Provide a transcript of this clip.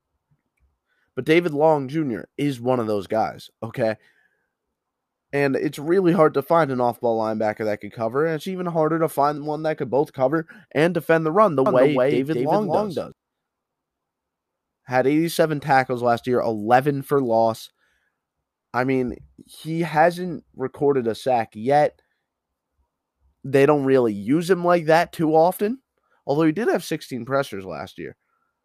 But David Long Jr. is one of those guys, okay? And it's really hard to find an off ball linebacker that could cover, and it's even harder to find one that could both cover and defend the run the way David Long does. Had 87 tackles last year, 11 for loss. I mean, he hasn't recorded a sack yet. They don't really use him like that too often, although he did have 16 pressures last year.